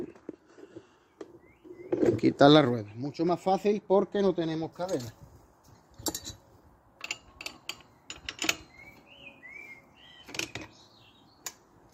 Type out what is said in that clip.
quitar la rueda. Mucho más fácil porque no tenemos cadena.